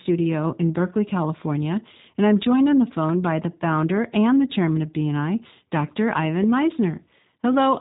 Studio in Berkeley, California, and I'm joined on the phone by the founder and the chairman of BNI, Dr. Ivan Misner. Hello,